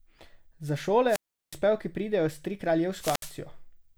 Za šole prispevki pridejo s Trikraljevsko akcijo.